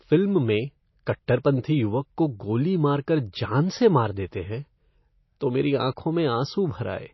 Film में कट्टरपंथी युवक को गोली मार कर जान से मार देते हैं तो मेरी आँखों में आँसू भर आए।